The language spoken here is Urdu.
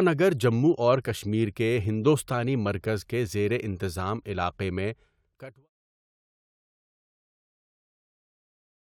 نگر جموں اور کشمیر کے ہندوستانی مرکز کے زیر انتظام علاقے میں کٹھوعہ ضلع کا ایک قصبہ اور ایک نوٹیفائڈ ایریا